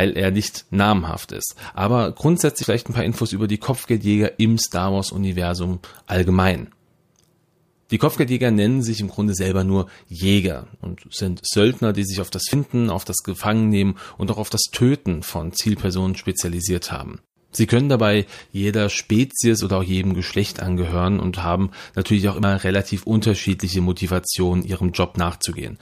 er nicht namhaft ist. Aber grundsätzlich vielleicht ein paar Infos über die Kopfgeldjäger im Star Wars-Universum allgemein. Die Kopfgeldjäger nennen sich im Grunde selber nur Jäger und sind Söldner, die sich auf das Finden, auf das Gefangennehmen und auch auf das Töten von Zielpersonen spezialisiert haben. Sie können dabei jeder Spezies oder auch jedem Geschlecht angehören und haben natürlich auch immer relativ unterschiedliche Motivationen, ihrem Job nachzugehen.